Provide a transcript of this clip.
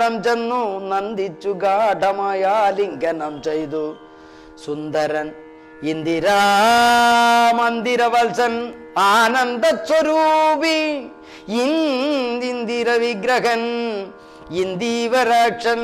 ചെന്നു നന്ദിച്ചു ലിംഗനം ചെയ്തു സുന്ദരൻ ഇന്ദിരാമന്ദിരവത്സൻ ആനന്ദ സ്വരൂപി ഇന്ദിര വിഗ്രഹൻ இந்தீவராட்சன்